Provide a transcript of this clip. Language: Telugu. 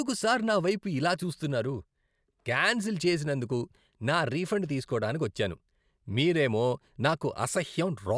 సార్ నా వైపు ఇలా చూస్తున్నారు? కాన్సిల్ చేసినందుకు నా రిఫండ్ తీసుకోడానికొచ్చాను, మీరేమో నాకు అసహ్యం,